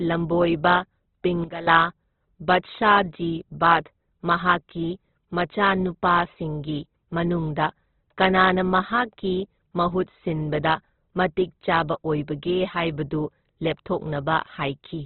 ꯂꯝꯕꯣꯏꯕ ꯄꯤꯡꯒꯂꯥ ꯕꯠꯁꯥꯖꯤꯕꯥꯗ ꯃꯍꯥꯛꯀꯤ ꯃꯆꯥꯅꯨꯄꯥꯁꯤꯡꯒꯤ ꯃꯅꯨꯡꯗ ꯀꯅꯥꯅ ꯃꯍꯥꯛꯀꯤ ꯃꯍꯨꯠ ꯁꯤꯟꯕꯗ ꯃꯇꯤꯛ ꯆꯥꯕ ꯑꯣꯏꯕꯒꯦ ꯍꯥꯏꯕꯗꯨ ꯂꯦꯞꯊꯣꯛꯅꯕ ꯍꯥꯏꯈꯤ꯫